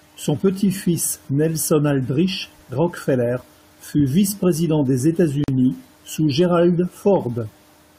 Son petit-fils, Nelson Aldrich Rockefeller, fut vice-président des États-Unis sous Gerald Ford.